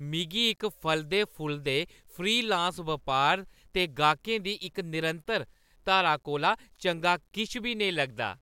मिगी इक फलदे-फुलदे फ्रीलांस बपार ते गाह्‌कें दी इक निरंतर धारा कोला चंगा किश बी नेईं लगदा।